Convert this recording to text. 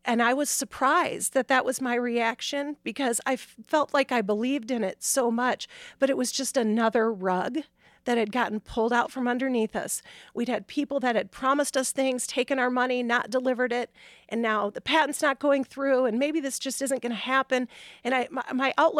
and I was surprised that that was my reaction because I felt like I believed in it so much, but it was just another rug that had gotten pulled out from underneath us. We'd had people that had promised us things, taken our money, not delivered it, and now the patent's not going through, and maybe this just isn't going to happen. And I, my, my, outlook